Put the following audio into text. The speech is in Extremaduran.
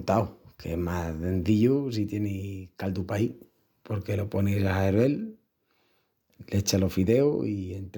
contau qu’es más cenzillu si tienis caldu paí, porque lo ponis a hervel, l’echas los fideus i en